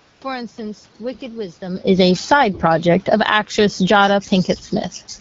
For instance, Wicked Wisdom is a "side project" of actress Jada Pinkett Smith.